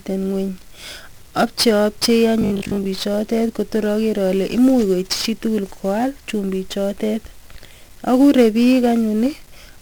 miten kwony, Abcheabchei anyun chumbik chotet kotor ager ale imuch koityi chi tugul koal chumbik chotet. Akure bik anyum